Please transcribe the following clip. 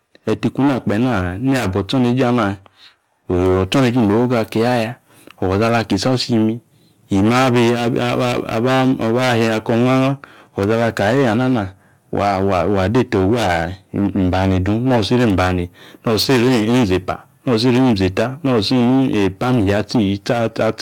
Eeyi ta kuna kpe otsoneje inogogo aki aya o̱ izi ala ki isosi yimi, yimi aba ashie ko̱ nlanla. O̱izi ala aka yeye ana wa adeta owi bani dung no siri minzepa, no siri minzeta no siri ni ipung